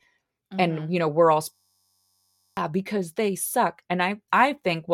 Mm-hmm. And you know, we're all supposed because they suck. And I I think